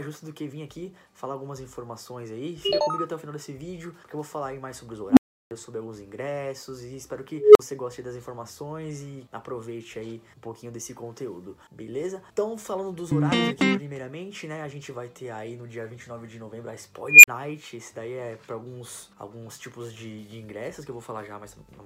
justo do que vir aqui falar algumas informações aí. Fica comigo até o final desse vídeo, que eu vou falar aí mais sobre os horários, sobre alguns ingressos e espero que você goste das informações e aproveite aí um pouquinho desse conteúdo, beleza? Então, falando dos horários aqui, primeiramente, né, a gente vai ter aí no dia 29 de novembro a Spoiler Night, esse daí é para alguns, alguns tipos de de, de, ingressos, que eu vou falar já mais,